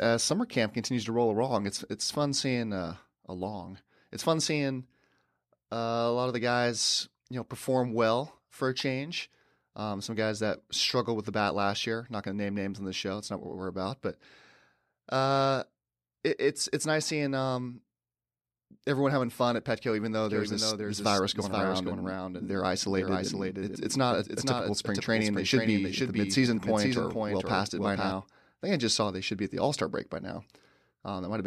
as uh, summer camp continues to roll along. It's it's fun seeing uh, along. It's fun seeing uh, a lot of the guys you know perform well for a change. Um, some guys that struggled with the bat last year. Not going to name names on the show. It's not what we're about, but uh, it, it's it's nice seeing um, everyone having fun at Petco, even though there's this this virus going around and they're isolated, and it's it's not a, a typical spring training. They should be at the midseason point or well past it by now think I just saw they should be at the All Star break by now. Um, that might have